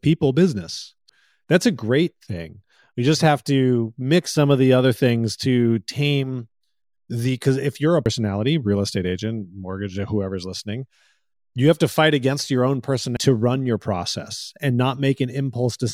people business. that's a great thing. We just have to mix some of the other things to tame the because if you're a personality, real estate agent, mortgage, whoever's listening, you have to fight against your own personality to run your process and not make an impulse